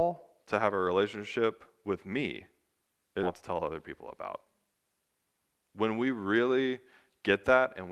all to have a relationship with me, is want to tell other people about. When we really get that and